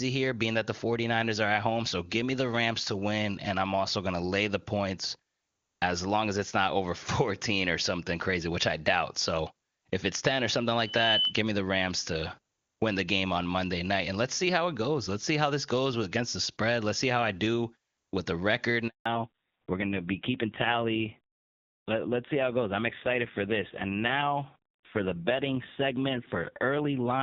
here, being that the 49ers are at home. So, give me the Rams to win. And I'm also going to lay the points as long as it's not over 14 or something crazy, which I doubt. So if it's 10 or something like that, give me the Rams to win the game on Monday night. And let's see how it goes. Let's see how this goes against the spread. Let's see how I do with the record now. We're going to be keeping tally. Let, let's see how it goes. I'm excited for this. And now for the betting segment for early lines